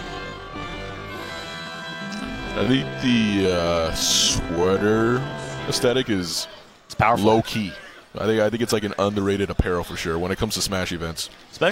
I think the uh, sweater aesthetic is it's powerful. low key. I think I think it's like an underrated apparel for sure when it comes to smash events.